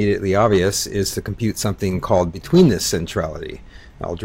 immediately obvious is to compute something called betweenness centrality. I'll